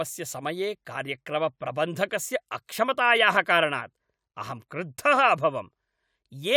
समये कार्यक्रमप्रबन्धकस्य अक्षमतायाः कारणात् अहं क्रुद्धः अभवम्